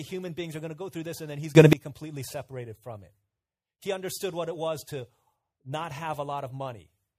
human beings are going to go through this and then He's going to be completely separated from it. He understood what it was to not have a lot of money.